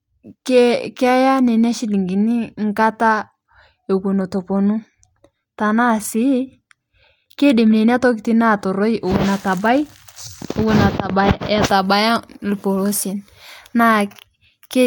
keyaaa nenia shiling'inii nkata ewon etuu eponuu tanaa sii keidim nenia tokitin ataroi ewon etabai ewon etubaya lpolosien naa